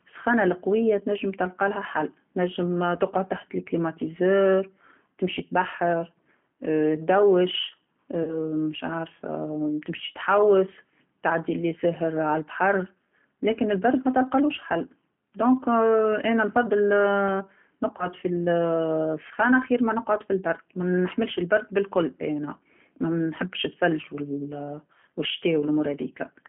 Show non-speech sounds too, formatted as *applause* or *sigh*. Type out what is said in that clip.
السخانه القويه تنجم تلقالها حل، تنجم *hesitation* تقعد تحت المكيف، تمشي تبحر، *hesitation* تدوش، *hesitation* مش عارفه، تمشي تحوس، تعدي الليل ساهر على البحر، لكن البرد ما تلقالوش حل، إذن *hesitation* أنا نفضل *hesitation* نقعد في ال- السخانه خير ما نقعد في البرد، ما نحملش البرد بالكل انا، ما نحبش الثلج وال- الشتا والأمور هاذيكا.